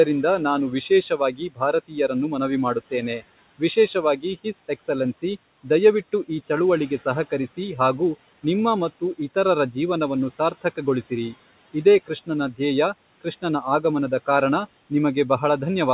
ಆದರಿಂದ ನಾನು ವಿಶೇಷವಾಗಿ ಭಾರತೀಯರನ್ನು ಮನವಿ ಮಾಡುತ್ತೇನೆ ವಿಶೇಷವಾಗಿ ಹಿಸ್ ಎಕ್ಸಲೆನ್ಸಿ ದಯವಿಟ್ಟು ಈ ಚಳುವಳಿಗೆ ಸಹಕರಿಸಿ ಹಾಗು ನಿಮ್ಮ ಮತ್ತು ಇತರರ ಜೀವನವನ್ನು ಸಾರ್ಥಕಗೊಳಿಸಿರಿ ಇದೇ ಕೃಷ್ಣನ ಧ್ಯೇಯ ಕೃಷ್ಣನ ಆಗಮನದ ಕಾರಣ ನಿಮಗೆ ಬಹಳ